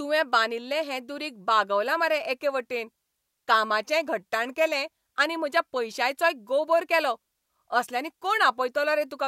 तुवें बांदिल्लें हें दुरीग बागवलां मरे एके वटेन. कामाचेंय घट्टाण केलें आनी म्हज्या पयशांचोय गोबोर केलो. असल्यांनी कोण आपयतलो रे तुका